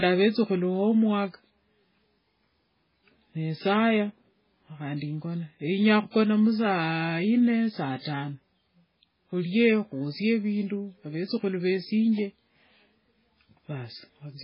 avethukhulu homework ne saya khandi ngona etinyanga khukona musaine saa tano, khurie khwosie vindu vethukhulu vesinge basi nikhuthia